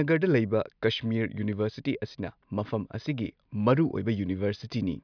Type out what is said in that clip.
ꯂꯩꯕ ꯀꯁꯃꯤꯔ ꯌꯨꯅꯤꯚꯔꯁꯤꯇꯤ ꯑꯁꯤꯅ ꯃꯐꯝ ꯑꯁꯤꯒꯤ ꯃꯔꯨꯑꯣꯏꯕ ꯌꯨꯅꯤꯚꯔꯁꯤꯇꯤꯅꯤ꯫